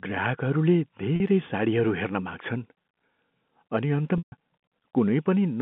ग्राहकहरूले धेरै साडीहरू हेर्न माग्छन् अनि अन्तमा कुनै पनि